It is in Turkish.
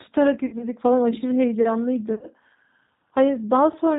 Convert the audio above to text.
tutarak izledik falan aşırı heyecanlıydı. Hani daha sonra